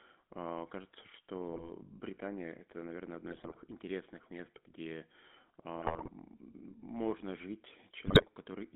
Э, кажется, что Британия — это, наверное, одно из самых интересных мест, где можно жить человеку, который